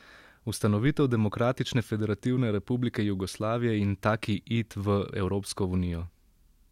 Ustanovitev Demokratične Federativne Republike Jugoslavije in taki it v Evropsko unijo.